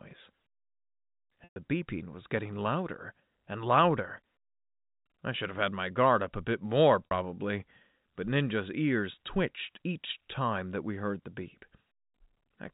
noise the beeping was getting louder and louder. I should have had my guard up a bit more, probably, but Ninja's ears twitched each time that we heard the beep. I